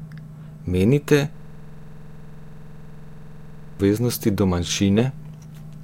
Menite, obveznosti do manjšine?